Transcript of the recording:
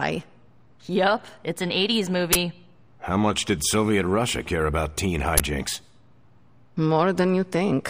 Yup, it's an 80s movie. How much did Soviet Russia care about teen hijinks? More than you think.